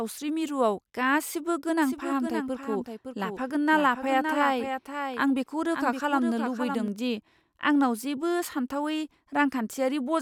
सावस्रि मिरुआव गासिबो गोनां फाहामथायफोरखौ लाफागोन ना लाफायाथाय! आं बेखौ रोखा खालामनो लुबैदों दि आंनाव जेबो सानथावै रांखान्थियारि